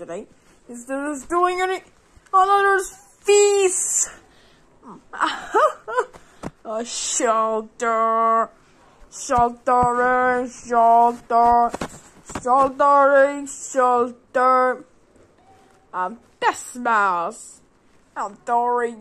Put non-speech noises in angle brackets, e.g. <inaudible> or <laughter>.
today, is this doing any another feast! <laughs> A shelter! Shelter! Shelter! Shouldering, shoulder. I'm smells. I'm sorry